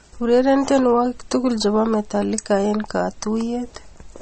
Ureren tiewokik tugul chebo Metallica enh katuyet